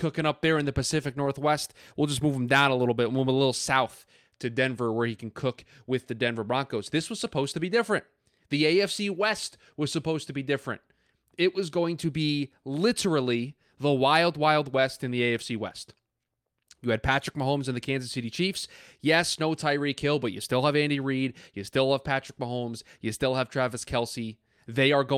cooking up there in the Pacific Northwest. We'll just move him down a little bit, move him a little south to Denver where he can cook with the Denver Broncos. This was supposed to be different. The AFC West was supposed to be different. It was going to be literally the wild, wild West in the AFC West. You had Patrick Mahomes and the Kansas City Chiefs. Yes, no Tyreek Hill, but you still have Andy Reid. You still have Patrick Mahomes. You still have Travis Kelce they are